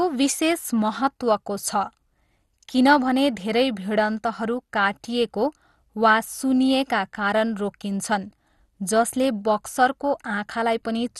विशेष महत्त्वको छ, किनभने धेरै भिडन्तहरू काटिएको वा सुन्निएका कारण रोकिन्छन् जसले बक्सरको आँखालाई पनि